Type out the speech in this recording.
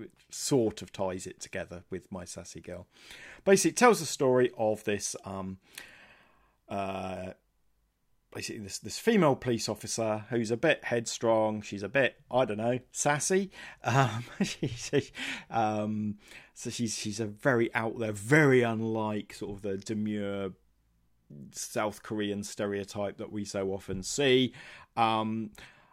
which sort of ties it together with my sassy girl basically tells the story of this um uh basically this this female police officer who's a bit headstrong. She's a bit I don't know sassy. Um, she, she, um, so she's she's a very out there, very unlike sort of the demure South Korean stereotype that we so often see. Um,